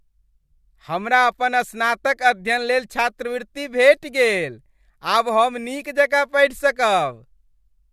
हमरा अपन स्नातक अध्ययन लेल छात्रवृत्ति भेटि गेल। आब हम नीक जकाँ पढ़ि सकब।